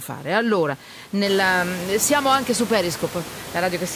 fare. Allora, nella, siamo anche su Periscope, la radio che si